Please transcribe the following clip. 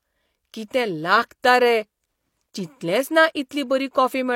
कितें लागता रे. चिंतलेंच ना इतली बरी कॉफी